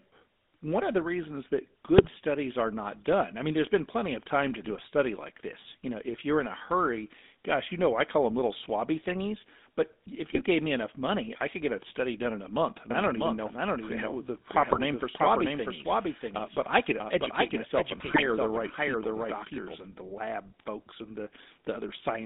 one of the reasons that good studies are not done. I mean, there's been plenty of time to do a study like this. You know, if you're in a hurry, gosh, you know, I call them little swabby thingies, but if you gave me enough money, I could get a study done in a month. And I don't even know the proper name for swabby thingies, uh, but I could educate myself and hire the right people the doctors and the lab folks and the, the other scientists